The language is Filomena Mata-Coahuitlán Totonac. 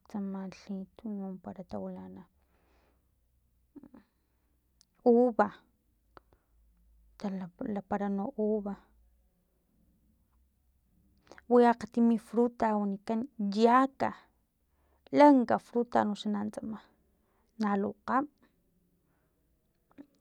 tsamalhi tunuwampara tawilana mm uva talapara no uva wi akgtimi fruta wanikan yaka lanka fruta noxan tsama nalukgam